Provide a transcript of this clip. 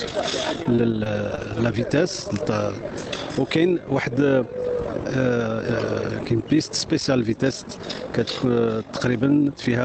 لا فيتاس وكاين واحد كاين بيست سبيسيال فيتاس كتكون تقريبا فيها